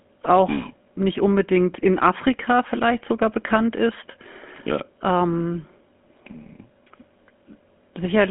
auch hm. nicht unbedingt in Afrika vielleicht sogar bekannt ist. Ja. Ähm, sicherlich